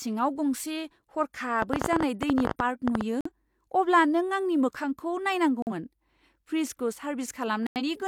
सिङाव गंसे हरखाबै जानाय दैनि पार्क नुयो, अब्ला नों आंनि मोखांखौ नायनांगौमोन। फ्रिजखौ सारभिस खालामनायनि